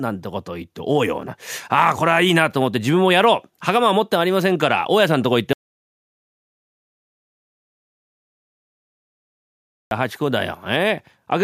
なんてことを言っておうような。ああ、これはいいなと思って自分もやろう。袴は持ってありませんから、大家さんとこ行って、北八個だよ。え開